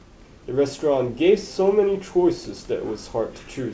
the restaurant gave so many choices that was hard to choose